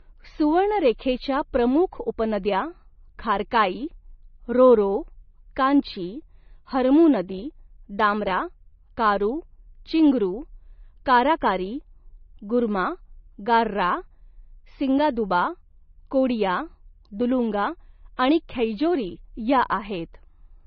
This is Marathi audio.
सुवर्णरेखेच्या प्रमुख उपनद्या खारकाई, रोरो, कांची, हरमू नदी, दामरा, कारू, चिंगरू, काराकारी, गुरमा, गार्रा, सिंगादुबा, कोडिया, दुलुंगा आणि खैजोरी या आहेत.